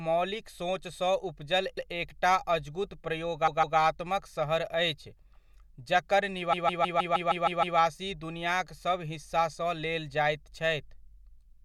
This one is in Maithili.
मौलिक सोचसँ उपजल एकटा अजगुत प्रयोगात्मक शहर अछि जकर निवासी दुनियाक सभ हिस्सासँ लेल जाइत छथि।